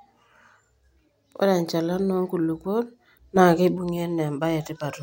ore enchalana oo nkulupuok naa keibung'I anaa eba e etipat